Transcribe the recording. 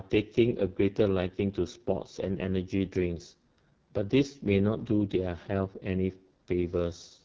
taking A greater liking to sports and energy drinks but these may not do their health any favours